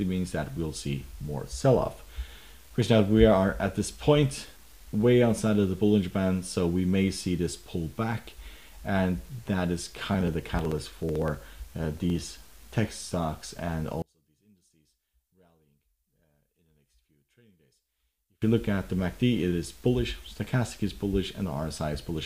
means that we'll see more sell-off. Christian now we are at this point way outside of the Bollinger Band, so we may see this pull back, and that is kind of the catalyst for uh, these tech stocks and also these indices rallying uh, in the next few trading days. If you look at the MACD, it is bullish, stochastic is bullish, and the RSI is bullish